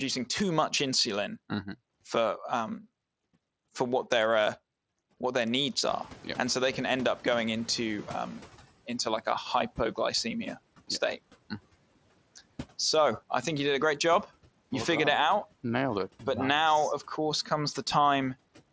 producing too much insulin mm-hmm. for um, for what their uh, what their needs are, yep. and so they can end up going into um, into like a hypoglycemia yeah. state. Mm-hmm. So I think you did a great job. You well figured done. it out. Nailed it. But nice. now, of course, comes the time